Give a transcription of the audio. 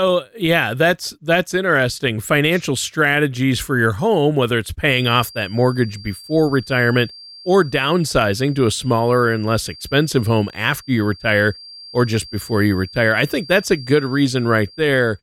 So, yeah, that's that's interesting. Financial strategies for your home, whether it's paying off that mortgage before retirement or downsizing to a smaller and less expensive home after you retire, or just before you retire. I think that's a good reason right there